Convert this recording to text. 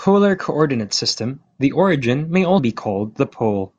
polar coordinate system, the origin may also be called the pole.